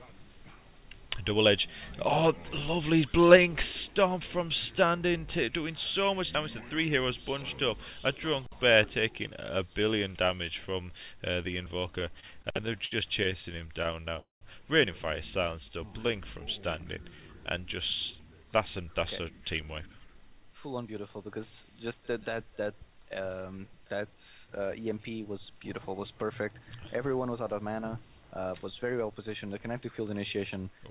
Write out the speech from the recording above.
double edge. Oh, lovely blink stomp from standing, doing so much damage to three heroes bunched up. A drunk bear taking a billion damage from uh, the invoker, and they're just chasing him down now. Raining fire silenced up, blink from standing, and just that's a that's okay. a team wipe. Full on beautiful because just that that that um, that uh, EMP was beautiful, was perfect. Everyone was out of mana, uh, was very well positioned. The Kinetic Field initiation